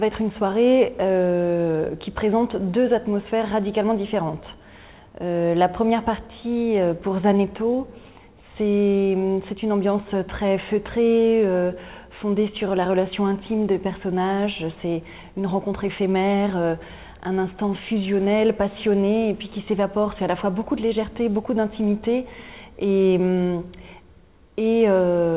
va être une soirée euh, qui présente deux atmosphères radicalement différentes. Euh, la première partie euh, pour Zanetto, c'est une ambiance très feutrée, fondée sur la relation intime des personnages. C'est une rencontre éphémère, un instant fusionnel, passionné, et puis qui s'évapore. C'est à la fois beaucoup de légèreté, beaucoup d'intimité. Et hum, euh,